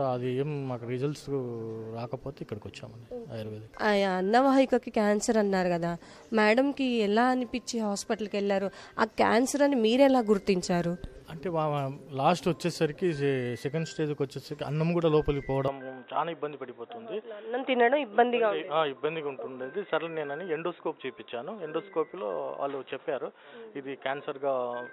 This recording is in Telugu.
అది ఏం మాకు రిజల్ట్స్ రాకపోతే ఇక్కడికి వచ్చామండి ఆయుర్వేదిక్ అన్నవాహికకి క్యాన్సర్ అన్నారు కదా మేడంకి ఎలా అనిపించి హాస్పిటల్కి వెళ్ళారు ఆ క్యాన్సర్ అని మీరు ఎలా గుర్తించారు అంటే లాస్ట్ వచ్చేసరికి సెకండ్ స్టేజ్కి వచ్చేసరికి అన్నం కూడా లోపలికి పోవడం చాలా ఇబ్బంది పడిపోతుంది అన్నం తినడం ఇబ్బందిగా ఇబ్బందిగా ఉంటుండేది సరే నేనని ఎండోస్కోప్ చూపించాను ఎండోస్కోప్లో వాళ్ళు చెప్పారు ఇది క్యాన్సర్గా